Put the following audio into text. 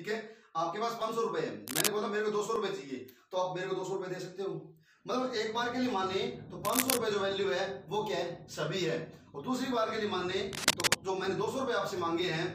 है आपके पास पांच सौ रुपए है मैंने बोला मेरे को दो सौ रुपए चाहिए तो आप मेरे को दो सौ रुपए दे सकते हो मतलब एक बार के लिए माने तो पांच सौ रुपए जो वैल्यू है वो क्या है सभी है और दूसरी बार के लिए माने तो जो मैंने दो सौ रुपए आपसे मांगे हैं